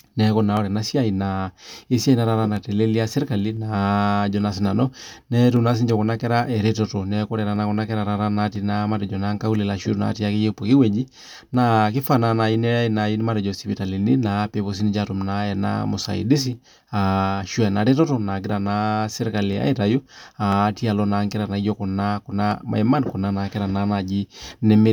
neeku ore ena siai naa esiai naitelelia sirkali netum naa Kuna kera eretoto matejo taata nkaulele ashu natii ake pookin wueji kifaa naa naaji neyai sipitali pee epuo sininje atum ena usaidizi ashu ena retoto nagira sirkali aitau tialo nkera naijio Kuna maiman Kuna kera nimidim